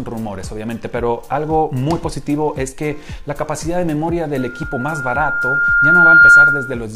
rumores obviamente, pero algo muy positivo es que la capacidad de memoria del equipo más barato ya no va a empezar desde los